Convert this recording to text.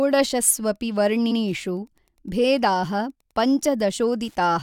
ಷೋಡಶಸ್ವಪಿ ವರ್ಣೀಷು ಭೇದಾಃ ಪಂಚದಶೋದಿತಾಃ।